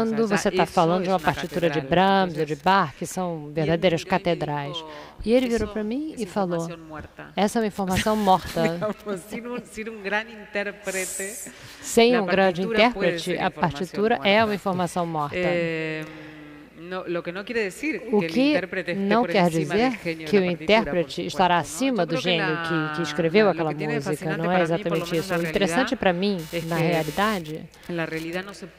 você está falando de uma partitura de Brahms ou de Bach, que são verdadeiras catedrais. E ele virou para mim e falou, essa é uma informação morta. Sem um grande intérprete, a partitura é uma informação morta. No, o que não quer dizer que o intérprete estará acima do gênio que, que escreveu aquela música, não é exatamente isso. O interessante para mim, na realidade,